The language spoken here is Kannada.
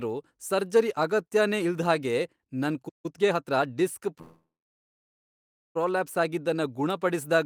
ಸರ್ಜರಿ ಅಗತ್ಯನೇ ಇಲ್ದ್ಹಾಗೆ ನನ್ ಕುತ್ಗೆ ಹತ್ರ ಡಿಸ್ಕ್ ಪ್ರೊಲ್ಯಾಪ್ಸ್ ಆಗಿದ್ದನ್ನ ಗುಣಪಡಿಸ್ದಾಗ